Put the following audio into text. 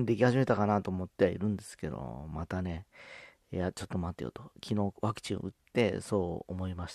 にでき始めたかなと思ってはいるんですけどまたねいやちょっと待ってよと昨日ワクチンを打ってそう思いまし